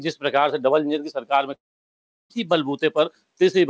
जिस प्रकार से डबल इंजन की सरकार में इसी बलबूते पर तीसरी